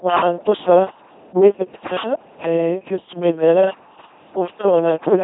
waxaan tusaa midabka is beddelay, urta wanaagsan,